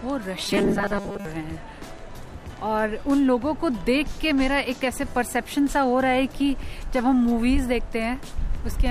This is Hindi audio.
वो रशियन ज़्यादा बोल रहे हैं और उन लोगों को देख के मेरा एक ऐसे परसेप्शन सा हो रहा है कि जब हम मूवीज़ देखते हैं उसके